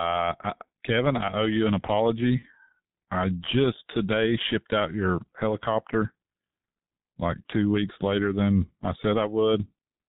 Uh, I, Kevin, I owe you an apology I just today shipped out your helicopter like two weeks later than I said I would,